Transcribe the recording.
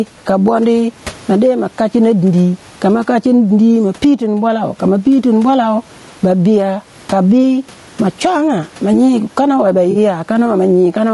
ka bondi ma de ma kachina dindi ka ma kachin dindi ma pitin bwalau ka ma pitin bwalau ba biyah ka bii ma chuanga ma nyi kanawe ba yiya kanowe ma nyi kanawe